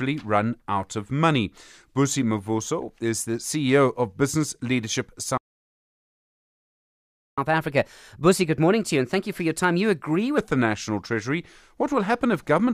run out of money. Busi Mavuso is the CEO of Business Leadership South Africa. Busi, good morning to you and thank you for your time. You agree with the National Treasury. What will happen if government